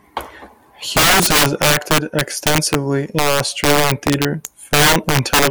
Hughes has acted extensively in Australian theatre, film and